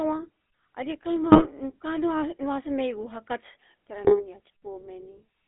nua. alie kanuahas meyegu hakats tara nonei ats poum eni.